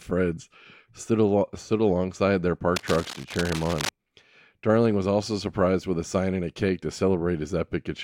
friends stood, al- stood alongside their parked trucks to cheer him on. Darling was also surprised with a sign and a cake to celebrate his epic